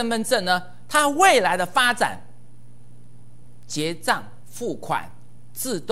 份证呢。它未来的发展，结账付款、自